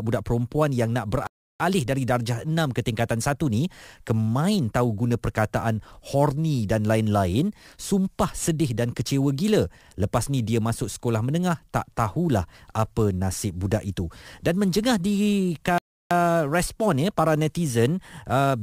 budak-budak perempuan yang nak beralih dari darjah 6 ke tingkatan 1 ni kemain tahu guna perkataan horny dan lain-lain sumpah sedih dan kecewa gila lepas ni dia masuk sekolah menengah tak tahulah apa nasib budak itu dan menjengah di respon ya para netizen uh,